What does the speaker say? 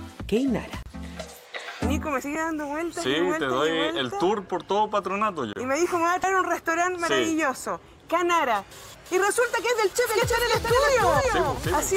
Keinara. Nico me sigue dando vueltas. Sí, y te doy el tour por todo patronato. Y me dijo, me va a traer un restaurante maravilloso, Canara. Y resulta que es del chef que está en el estudio. Sí, Así